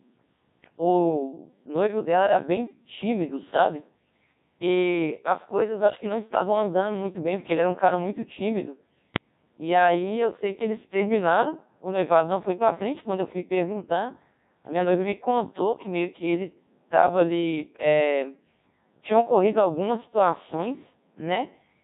o noivo dela era bem tímido, sabe? E as coisas acho que não estavam andando muito bem, porque ele era um cara muito tímido. E aí eu sei que eles terminaram, o noivado não foi pra frente. Quando eu fui perguntar, a minha noiva me contou que meio que ele estava ali. é, tinham ocorrido algumas situações, né,